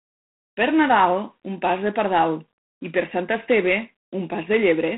Per Nadal, un pas de pardal, i per Sant Esteve, un pas de llebre.